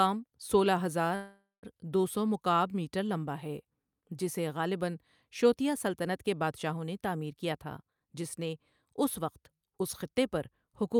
کام سولہ ہزار دو سو مکعب میٹر لمبا ہے جسے غالباً شوتیا سلطنت کے بادشاہوں نے تعمیر کیا تھا جس نے اس وقت اس خطے پر